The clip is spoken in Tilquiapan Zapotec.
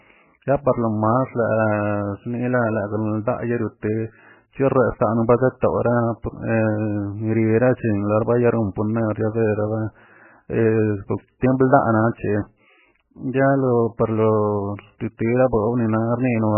ya parlomax dará chnigna laglaldayi yote resano badetora nirierachin bayaron poner yaderaba tiemp ldaana ya lo parlo tietira bolnina neno